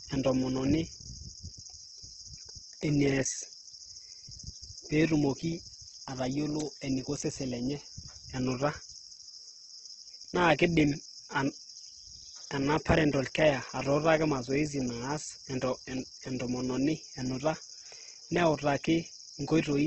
entomononi enees pee etumoki atayiolo eniko osesen lenye enuta. naa kidim ena parental care atuutaki masoesi naas eton enuta, neutaki